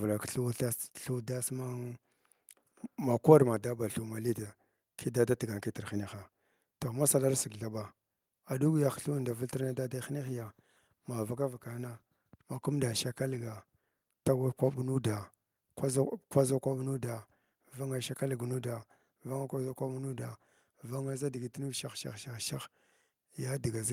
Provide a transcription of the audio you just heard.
vular kthuwa thuts kthuwa das mang ma kuwar ma das bad thuw ma leda kiya da dan tigana ma heneh kitra toh, masavalsig thaba aɗugyagh kthuwi ndavultrnai dada hinehiya ma vaka vakana ma kuda shakalga tagawa kwaɓ nuda kwaʒa kwaʒa kwabl nuda vana shikalg nuda banga kwaʒa kwaɓ nuuda yana za digit nuɗ shahshashah ya dga